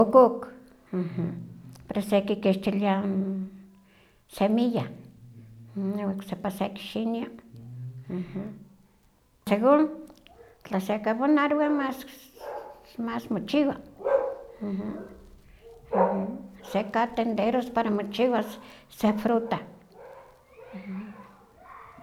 kokok, pero sekikixtilia semilla, iwan oksepa sekixinia, según tla sekabonarowa maske mas mochiwa, sekatenderos para mochiwas se fruta.